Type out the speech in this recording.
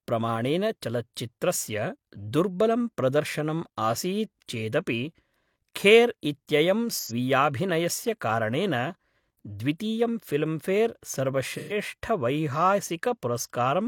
प्रमाणेन चलच्चित्रस्य दुर्बलं प्रदर्शनम् आसीत् चेदपि खेर् इत्ययं स्वीयाभिनयस्य कारणेन द्वितीयं फिल्म्फेर् सर्वश्रेष्ठवैहासिकपुरस्कारं